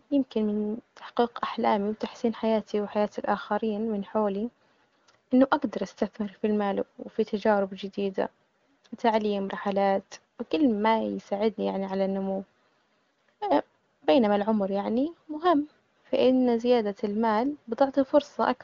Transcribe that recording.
يمكن من تحقيق أحلامي وتحسين حياتي وحياة الآخرين من حولي، إنه أجدر أستثمر في المال وفي تجارب جديدة، وتعليم رحلات بكل ما يساعدني يعني على النمو بينما العمر يعني مهم، فإن زيادة المال بتعطي فرصة